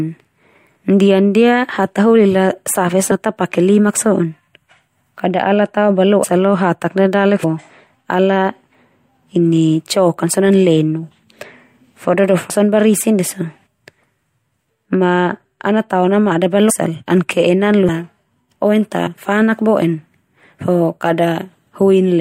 Ndia-ndia hataholi la save so na ta pake limak so'on. Kada ala tao balo'as la lo hatak ndia dalek fo ala ini cok an so na ana leno. Fo dodofa so na barisi ndia so ma ana tao namada balo'as al, an ke'e nan losa oen ta fa anak bo'en, fo kada hoin